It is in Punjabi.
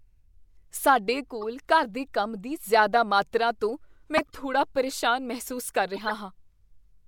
ਸਾਡੇ ਕੋਲ ਘਰ ਦੇ ਕੰਮ ਦੀ ਜ਼ਿਆਦਾ ਮਾਤਰਾ ਤੋਂ ਮੈਂ ਥੋੜ੍ਹਾ ਪਰੇਸ਼ਾਨ ਮਹਿਸੂਸ ਕਰ ਰਿਹਾ ਹਾਂ।